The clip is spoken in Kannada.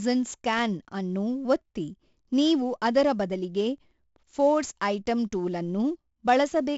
ಡಸಂಟ್‌ ಸ್ಕ್ಯಾನ್ಅನ್ನು ಒತ್ತಿ ನೀವು ಅದರ ಬದಲಿಗೆ ಫೋರ್ಸ್ ಐಟಂ ಟೂಲನ್ನು